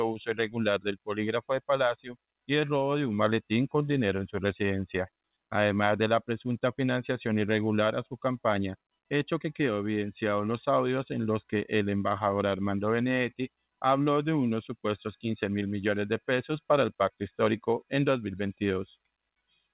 uso irregular del polígrafo de Palacio y el robo de un maletín con dinero en su residencia, además de la presunta financiación irregular a su campaña, hecho que quedó evidenciado en los audios en los que el embajador Armando Benedetti habló de unos supuestos 15 mil millones de pesos para el pacto histórico en 2022.